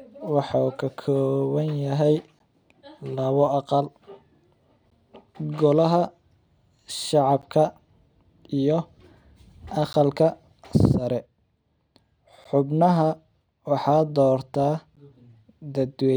wuxuu ka kooban yahay labo aqal golaha shacabka iyo aqalka sare, xubnaha waxaa doorta dad